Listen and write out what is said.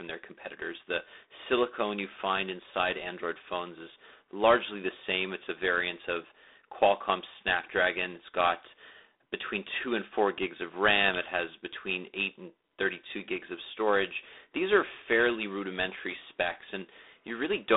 their competitors. The silicone you find inside Android phones is largely the same. It's a variant of Qualcomm Snapdragon. It's got between 2 and 4 gigs of RAM. It has between 8 and 32 gigs of storage. These are fairly rudimentary specs, and you really don't